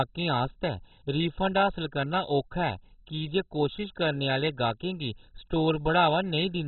गाह्कें आस्तै रिफंड हासल करना औखा ऐ की जे कोशश करने आह्‌ले गाह्कें गी स्टोर बढ़ावा नेईं